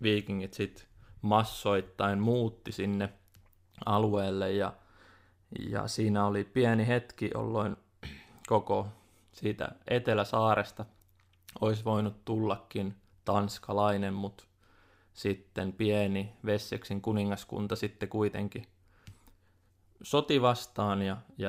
viikingit sitten massoittain muutti sinne alueelle ja, ja siinä oli pieni hetki, jolloin koko siitä Eteläsaaresta olisi voinut tullakin tanskalainen, mutta sitten pieni Vesseksin kuningaskunta sitten kuitenkin soti vastaan ja, ja,